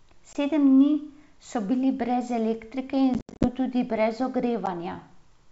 Sedem dni so bili brez elektrike in zato tudi brez ogrevanja.